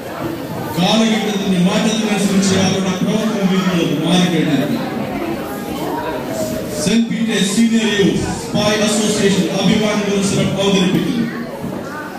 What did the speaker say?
കാലഘട്ടത്തിന്റെ മാറ്റത്തിനനുസരിച്ച് അവരുടെ പ്രവർത്തന രീതികളും മാറിക്കഴിഞ്ഞിരിക്കുന്നു സെന്റ് പീറ്റേഴ്സ് സീനിയർ യൂത്ത് സ്പായ് അസോസിയേഷൻ അഭിമാന മത്സരം അവതരിപ്പിക്കുന്നു